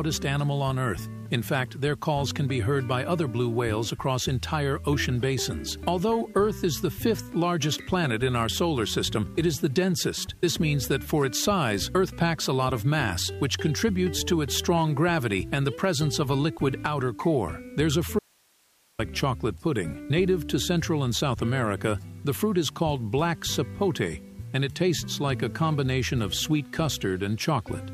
animal on Earth in fact, their calls can be heard by other blue whales across entire ocean basins. Although Earth is the fifth largest planet in our solar system, it is the densest. This means that for its size, Earth packs a lot of mass, which contributes to its strong gravity and the presence of a liquid outer core. There's a fruit like chocolate pudding. Native to Central and South America, the fruit is called black sapote, and it tastes like a combination of sweet custard and chocolate.